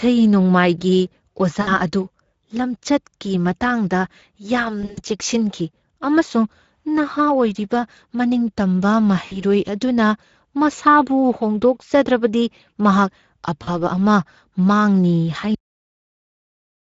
ꯏꯁꯩ ꯅꯣꯡꯃꯥꯏꯒꯤ ꯑꯣꯖꯥ ꯑꯗꯨ ꯂꯝꯆꯠꯀꯤ ꯃꯇꯥꯡꯗ ꯌꯥꯝꯅ ꯆꯦꯛꯁꯤꯟꯈꯤ ꯑꯃꯁꯨꯡ ꯅꯍꯥ ꯑꯣꯏꯔꯤꯕ ꯃꯅꯤꯡ ꯇꯝꯕ ꯃꯍꯩꯔꯣꯏ ꯑꯗꯨꯅ ꯃꯁꯥꯕꯨ ꯍꯣꯡꯗꯣꯛꯆꯗ꯭ꯔꯕꯗꯤ ꯃꯍꯥꯛ ꯑꯐꯕ ꯑꯃ ꯃꯥꯡꯅꯤ ꯍꯥꯏꯅ